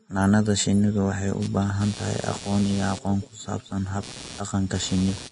Xannaanada shinnidu waxay u baahan tahay aqoon iyo aqoon ku saabsan hab-dhaqanka shinnida.